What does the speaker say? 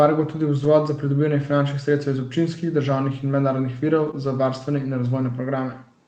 Park bo tudi vzvod za pridobivanje finančnih sredstev iz občinskih, državnih in mednarodnih virov za varstvene in razvojne programe.